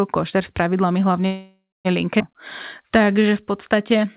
košter s pravidlami hlavne LinkedInu. Takže v podstate